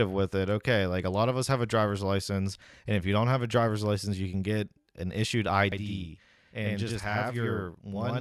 with it. Okay, like a lot of us have a driver's license, and if you don't have a driver's license, you can get an issued ID and just have your one